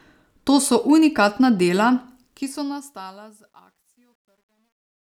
To so unikatna dela, ki so nastala z akcijo trganja knjižnih